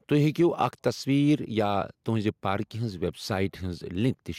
توہہِ ہیكِیو اكھ تصویر یا تٗہنزِ پاركہِ ہنزِ ویب سایٹہِ ہنز لِنك تہِ